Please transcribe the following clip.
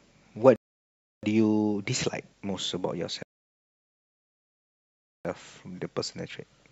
what do you dislike most about yourself in the person nature